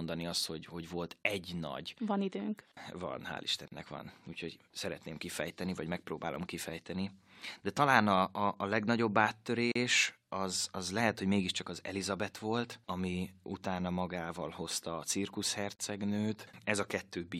azt, hogy, hogy volt egy nagy. Van időnk. Van, hál' Istennek van. Úgyhogy szeretném kifejteni, vagy megpróbálom kifejteni. De talán a, a, a legnagyobb áttörés az, az lehet, hogy mégiscsak az Elizabeth volt, ami utána magával hozta a cirkuszhercegnőt. Ez a kettő